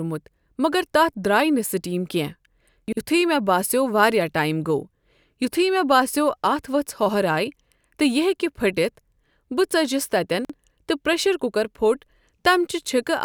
کوٚرمُت مگر تَتھ درٛاے نہٕ سیٹیٖم کیٚنٛہہ یُتھُے مے باسیو واریاہ ٹایِم گوو یُتھُے مے باسیو اَتھ وٕژھ ہوٚہراے تہٕ یہِ ہیکہِ پٕھٹِتھ بہٕ ژٕجِس تَتٮ۪ن تہٕ پرٛیشَر کُکَر پھوٚٹ تَمچہِ چِھکہٕ